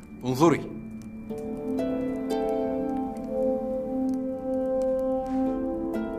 انظري